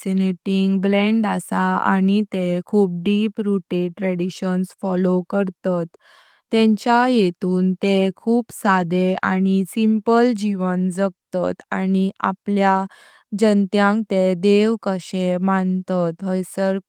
Fascinating blend आसा आनी ते खूप डीप-रूटेड ट्रेडिशन्स फॉलो करतात। तेंच्या येतून ते खूप साधे आनी सिंपल जीवन जगतात आनी आपल्या जनतयांग ते देव कशे मन्तात। हैसर